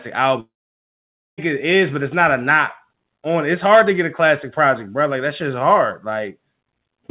album, it is, but it's not a not on. It's hard to get a classic project, bro. Like that shit's hard. Like,